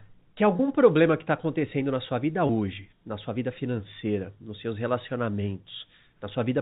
que algum problema que está acontecendo na sua vida hoje, na sua vida financeira, nos seus relacionamentos, na sua vida